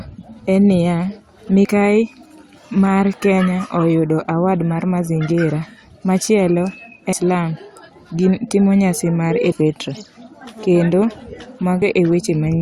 en niya mikai mar Kenya oyudo award mar mazingira. Machielo, joislam gi timo nyasi mar eldelfitra. Kendo mago eweche manyien.